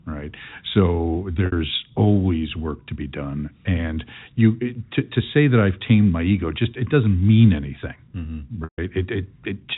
right? So there's always work to be done, and you to, to say that I've tamed my ego just it doesn't mean anything, mm-hmm. right? It, it it